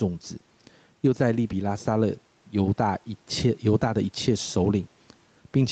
众子，又在利比拉杀了犹大一切犹大的一切首领，并且